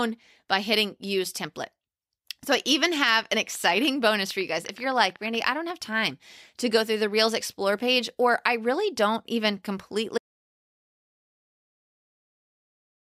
by hitting use template. So I even have an exciting bonus for you guys. If you're like, Randy, I don't have time to go through the Reels Explore page, or I really don't even completely